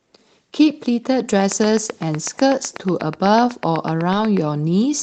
keep pleated dresses or skirts to above or around your knees